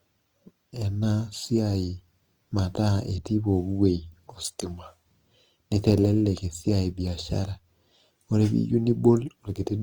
pooki weuji nitelelk esiai ebiashara ore piyieu nibol enkiti